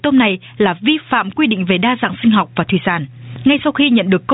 tôm này là vi phạm quy định về đa dạng sinh học và thủy sản. Ngay sau khi nhận được